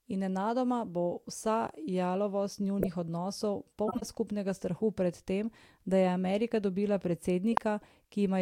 In nenadoma bo vsa jalovost njunih odnosov polna skupnega strahu pred tem, da je Amerika dobila predsednika, ki jima